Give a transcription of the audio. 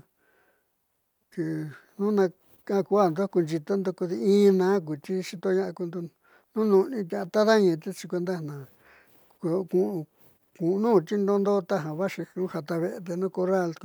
ñuu tenuja akujando kuuxiitondo kodi ina jiaa kuti xiitoña'a kundo nuu nu'uniti a taadaañati xi kuenda na ja nakuunuuti ndoo ndoo taja vaaxi kuja tave'e te nu korral ku